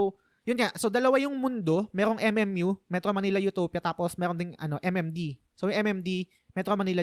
yun nga. So, dalawa yung mundo. Merong MMU, Metro Manila Utopia, tapos meron ding, ano, MMD. So, yung MMD, Metro Manila